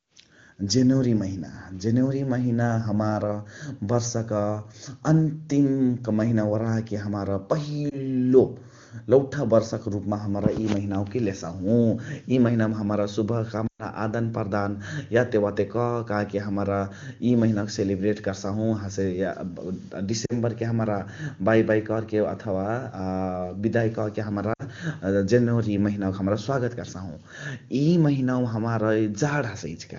जेनवरी महिना जेनवरी महिना हमार वर्षावाक अन्तिमक महिनावा वोराके हमार पहिलो लौठा वर्षक रुपमा हमरा इय महिनावाके लेसहु । इय महिनावामा हमरा शुभकामना आदान प्रदान यातेवाते करकाके हमरा इय महिनावाके सेलिब्रेसन कैसहु । हसे..... डिसेम्बर महिनाके हमरा बाइबाइ करके अथवा... बिदाइ कके हमरा जेनवरी महिनावाके हमरा स्वागत कैसछु । इ महिनावा हमार जाड हसइ